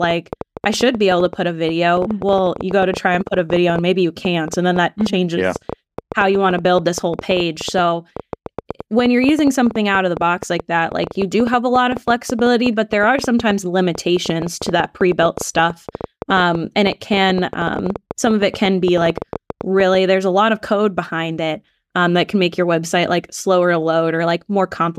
like I should be able to put a video. Mm-hmm. Well, you go to try and put a video and maybe you can't. And then that mm-hmm. changes yeah. how you want to build this whole page. So when you're using something out of the box like that, like you do have a lot of flexibility, but there are sometimes limitations to that pre-built stuff. Um, and it can um, some of it can be like really there's a lot of code behind it um, that can make your website like slower to load or like more